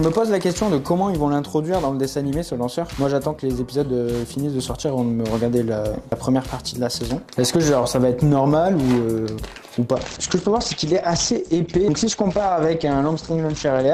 me pose la question de comment ils vont l'introduire dans le dessin animé, ce lanceur. Moi, j'attends que les épisodes euh, finissent de sortir avant de me regarder la, première partie de la saison. Est-ce que genre, ça va être normal ou... Euh, ou pas. Ce que je peux voir, c'est qu'il est assez épais. Donc si je compare avec un Long String Launcher LR,